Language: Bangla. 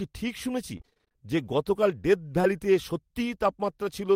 কি ঠিক শুনেছি যে গতকাল ডেথ ভ্যালিতে সত্যিই তাপমাত্রা ছিল